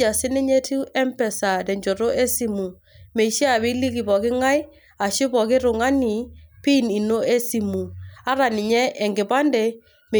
sii ninye etiu e mpesa tenchoto e simu, meishia pee eliki poki ng`ae ashu poki tung`ani pin ino e simu. Ata ninye enkipande